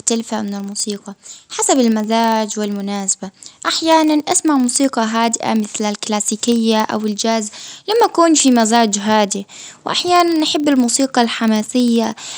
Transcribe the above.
مختلفة من الموسيقى، حسب المزاج والمناسبة، أحيانا أسمع موسيقى هادئة مثل الكلاسيكية أو الجاز، لما أكون في مزاج هادي، وأحيانا نحب الموسيقى الحماسية،